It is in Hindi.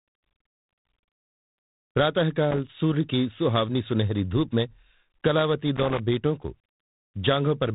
प्रातःकाल सूर्य की सुहावनी सुनहरी धूप में कलावती दोनों बेटों को जांघों पर